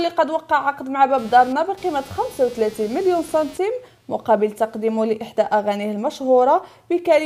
قد وقع عقد مع باب دارنا بقيمة 35 مليون سنتيم مقابل تقديمه لإحدى أغانيه المشهورة بكلمات